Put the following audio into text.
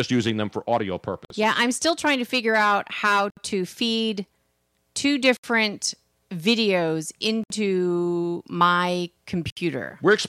just using them for audio purposes. Yeah, I'm still trying to figure out how to feed two different videos into my computer. We're